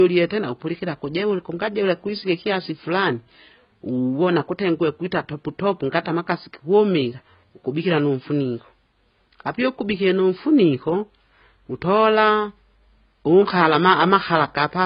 ujulie tena upulikira kujewule kungajeule kwisika ikiasi flana, uwona kutengue kwita toputopu ngate amakasi kikumila, ukubikila ukubikila numfuniko. Api ukubikire numfuniko, utola! unkala maa amakala kapasi